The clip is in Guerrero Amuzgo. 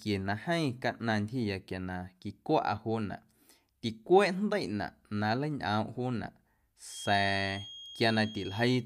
na jeeⁿ caꞌnaⁿ ntyjiya quia na quicwaꞌa juunaꞌ ticweeꞌ jndeiꞌnaꞌ na nleiñꞌoomꞌ juunaꞌ sa̱a̱ quia na tiljeii